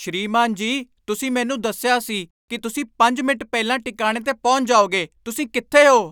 ਸ੍ਰੀਮਾਨ ਜੀ , ਤੁਸੀਂ ਮੈਨੂੰ ਦੱਸਿਆ ਸੀ ਕੀ ਤੁਸੀਂ ਪੰਜ ਮਿੰਟ ਪਹਿਲਾਂ ਟਿਕਾਣੇ 'ਤੇ ਪਹੁੰਚ ਜਾਓਗੇ ਤੁਸੀਂ ਕਿੱਥੇ ਹੋ?